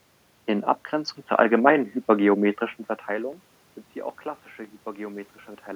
In Abgrenzung zur allgemeinen hypergeometrischen Verteilung wird sie auch klassische hypergeometrische Verteilung